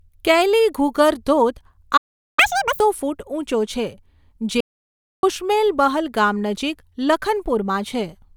કૈલીઘુગર ધોધ આશરે બસો ફૂટ ઊંચો છે, જે કુશમેલબહલ ગામ નજીક લખનપુરમાં છે.